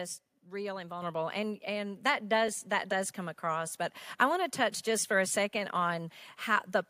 just real and vulnerable and and that does that does come across but i want to touch just for a second on how the